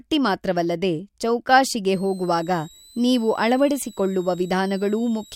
ಪಟ್ಟಿ ಮಾತ್ರವಲ್ಲದೆ ಚೌಕಾಶಿಗೆ ಹೋಗುವಾಗ ನೀವು ಅಳವಡಿಸಿಕೊಳ್ಳುವ ವಿಧಾನಗಳೂ